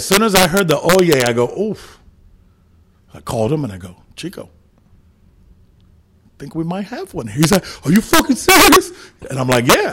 soon as I heard the "Oh yay," I go, "Oof!" I called him and I go, "Chico, think we might have one." He's like, "Are you fucking serious?" And I'm like, "Yeah."